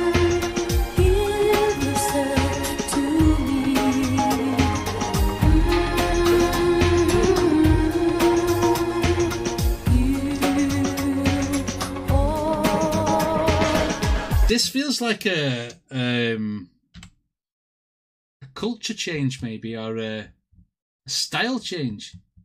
This feels like a um, a culture change, maybe, or a style change.